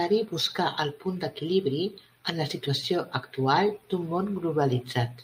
buscar el punt d'equilibri en la situació actual d'un món globalitzat.